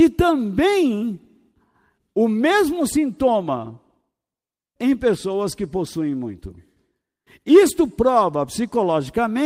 E também o mesmo sintoma em pessoas que possuem muito. Isto prova psicologicamente